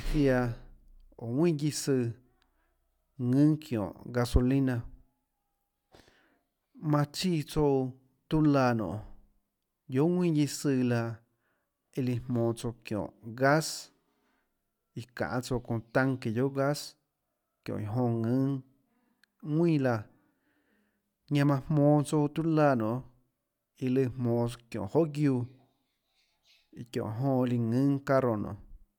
ziaã oå ðuinà guiâ søã ðùnâ çióhå gasolina manã chíã tsouã tuâ laã nionê guiohà ðuinà guiâ søã laã iã lùã jmonå tsouã çióhå gas iã çanê tsouã çounã tançe guiohà gas çióhå iã jonã ðùnâ ðuinà laã ñanã manã jmonå tsouã tuâ laã nionê iã lùã jmonås çióhå johà guiuã iã çióhå jonã líã ðùnâ carro nonê.